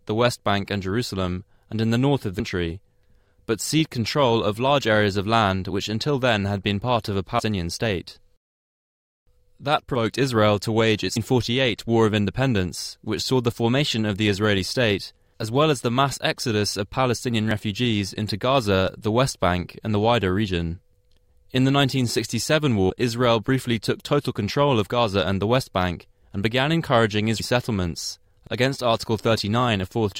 the West Bank, and Jerusalem, and in the north of the country, but cede control of large areas of land which until then had been part of a Palestinian state. That provoked Israel to wage its 1948 War of Independence, which saw the formation of the Israeli state, as well as the mass exodus of Palestinian refugees into Gaza, the West Bank, and the wider region. In the 1967 war, Israel briefly took total control of Gaza and the West Bank and began encouraging Israeli settlements, against Article 39 Fourth